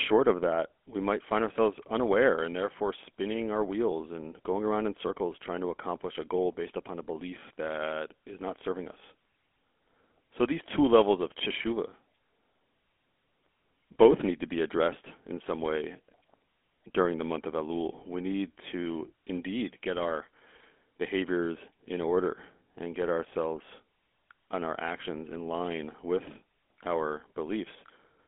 short of that, we might find ourselves unaware and therefore spinning our wheels and going around in circles trying to accomplish a goal based upon a belief that is not serving us. So these two levels of teshuva both need to be addressed in some way during the month of Elul. We need to indeed get our behaviors in order and get ourselves and our actions in line with our beliefs.